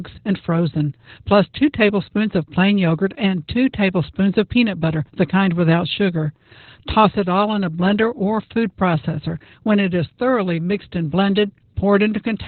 and frozen, plus 2 tablespoons of plain yogurt and 2 tablespoons of peanut butter, the kind without sugar. Toss it all in a blender or food processor. When it is thoroughly mixed and blended, Pour it into